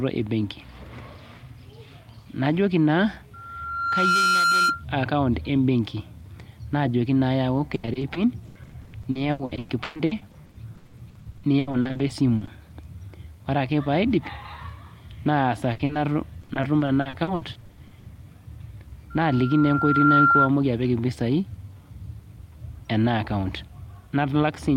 ebenki . Najoki naa kayieu nabol account ebenki , najoki naa yau KRA pin, niyau enkipande , niyau inamaba esimu. Ore ake paidip naasaki natum enaaccount naliki naa enkoitoi natumoki etipikie mpisai ena account , nalak sininye